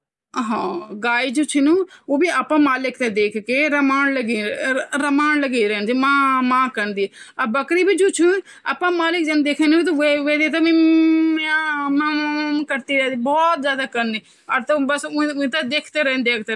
जंगली पक्छी ची